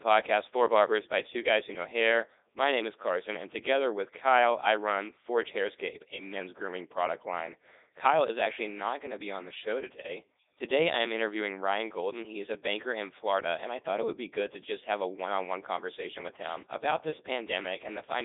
podcast for barbers by two guys who know hair. My name is Carson, and together with Kyle, I run Forge Hairscape, a men's grooming product line. Kyle is actually not going to be on the show today. Today, I am interviewing Rion Golden. He is a banker in Florida, and I thought it would be good to just have a one on one conversation with him about this pandemic and the